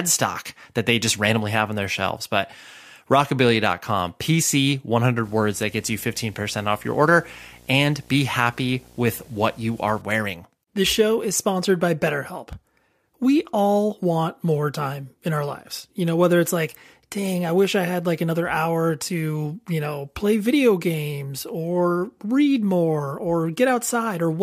stock that they just randomly have on their shelves. But rockabilia.com, PC 100 words that gets you 15% off your order, and be happy with what you are wearing. This show is sponsored by BetterHelp we all want more time in our lives. You know, whether it's like, dang, I wish I had like another hour to, you know, play video games or read more or get outside or